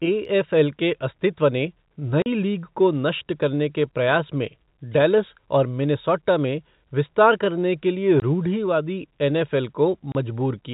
AFL. के अस्तित्व ने नई लीग को नष्ट करने के प्रयास में डैलस और मिनेसोटा में विस्तार करने के लिए रूढ़िवादी एन एफ एल को मजबूर